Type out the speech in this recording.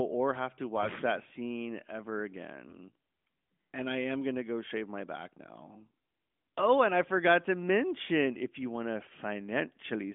or have to watch that scene ever again. And I am going to go shave my back now. Oh, and I forgot to mention if you want to financially